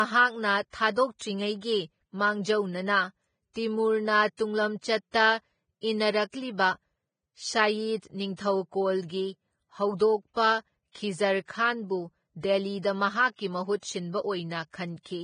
ꯃꯍꯥꯛꯅ ꯊꯥꯗꯣꯛꯇ꯭ꯔꯤꯉꯩꯒꯤ ꯃꯥꯡꯖꯧꯅꯅ ꯇꯤꯃꯨꯔꯅ ꯇꯨꯡꯂꯝꯆꯠꯇ ꯏꯅꯔꯛꯂꯤꯕ ꯁꯥꯌꯤꯗ ꯅꯤꯡꯊꯧꯀꯣꯜꯒꯤ ꯍꯧꯗꯣꯛꯄ ꯈꯤꯖꯔ ꯈꯥꯟꯕꯨ ꯗꯦꯜꯂꯤꯗ ꯃꯍꯥꯛꯀꯤ ꯃꯍꯨꯠꯁꯤꯟꯕ ꯑꯣꯏꯅ ꯈꯟꯈꯤ꯫